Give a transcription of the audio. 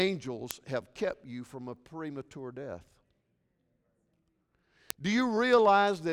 angels have kept you from a premature death. Do you realize that